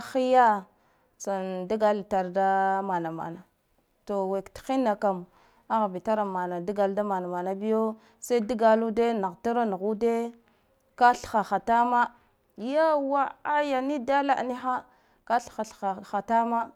hiyya tsan dga litare da manamana. To wek thinna kam ah bitar mana dga la da mana mana biyo, sai dgalude nah tra nuhude kathhaha tama yauwa ayya ni dala niha tamma ka thha thha tama